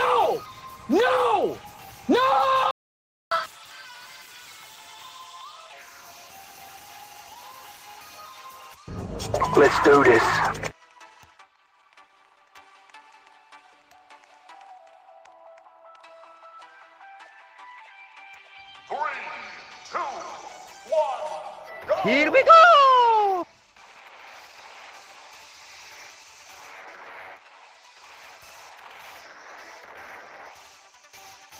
No! No! No! Let's do this. Three, two, one, go! Here we go!